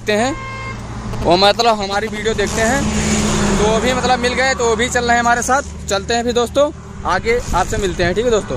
देखते हैं वो मतलब हमारी वीडियो देखते हैं तो वो भी मतलब मिल गए तो वो भी चल रहे हैं हमारे साथ चलते हैं फिर दोस्तों आगे आपसे मिलते हैं ठीक है दोस्तों